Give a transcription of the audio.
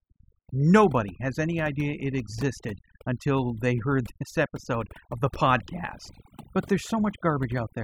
nobody has any idea it existed until they heard this episode of the podcast. But there's so much garbage out